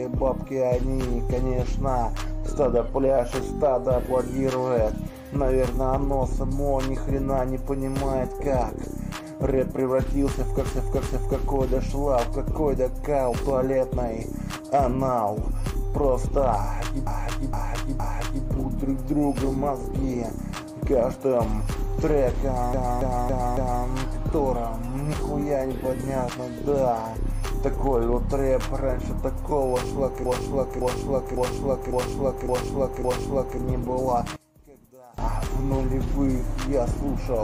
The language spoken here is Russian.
бабки, они, конечно, стадо пляшет, стадо аплодирует. Наверное, оно само ни хрена не понимает как. Рэп превратился в какой-то шлав, какой-то кал туалетный анал просто ебут друг друга мозги каждым треком, которым нихуя не понятно, да. Такой вот рэп раньше такого шлака не было, когда в нулевых я слушал,